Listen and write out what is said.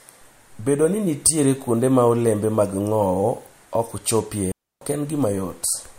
Bedo ni nitie kuonde ma olembe mag ng'owo ok chopie ok en gima yot.